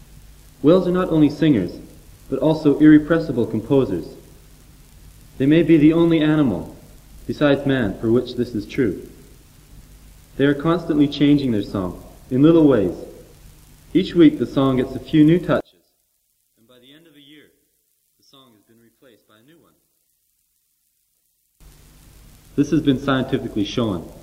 Whales are not only singers, but also irrepressible composers. They may be the only animal, besides man, for which this is true. They are constantly changing their song, in little ways. Each week the song gets a few new touches, and by the end of a year, the song has been replaced by a new one. This has been scientifically shown,